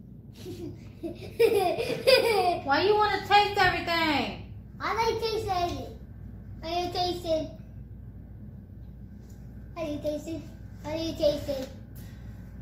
it. Why you want to taste everything? I like tasting I like tasting. I like tasting. I like tasting.